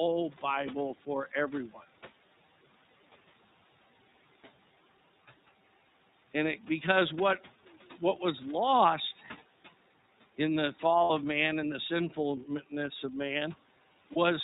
whole Bible for everyone. And it, because what, what was lost in the fall of man and the sinfulness of man was